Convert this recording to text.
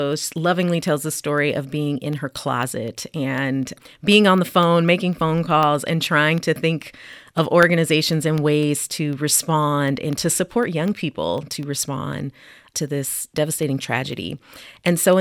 lovingly tells the story of being in her closet and being on the phone, making phone calls, and trying to think of organizations and ways to respond and to support young people to respond to this devastating tragedy. And so,